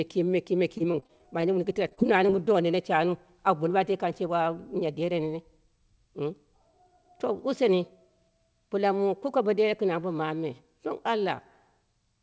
kime me kimeu me kimeu ɓanje wun gɨtɨra tunani wun dowa nene shani au bɨnmai akan cewa miya derai nene ngu, to useni bɨlamu kuke bodera gɨn ambo mamu me, don allah